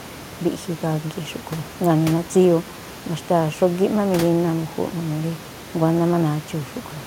mbiꞌji gagi xúꞌkhui̱ rá. Jngáa̱ nimá tsíyoo ma̱xtáa̱ xógíꞌ má migíná mbu̱júúꞌ, numuu rí nguáná má nadxuu̱ xúꞌkhui̱ rá.